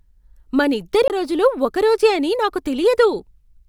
మనిద్దరి రోజులు ఒక రోజే అని నాకు తెలియదు.